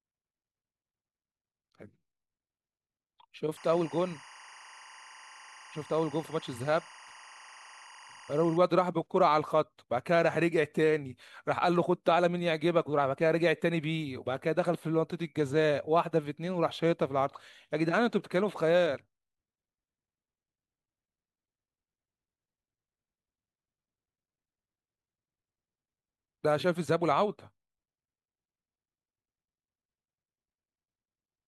شفت اول جون شفت اول جون في ماتش الذهاب راح- الواد راح بالكرة على الخط بعد كده راح رجع تاني راح قال له خد تعالى مين يعجبك وراح بعد كده رجع تاني بيه وبعد كده دخل في منطقة الجزاء واحدة في اتنين وراح شايطها في العرض يا جدعان انتوا بتتكلموا في خيال ده شايف الذهاب والعودة